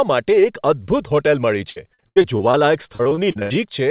માટે એક અદ્ભુત હોટેલ મળી છે જે જોવાલાયક સ્થળોની નજીક છે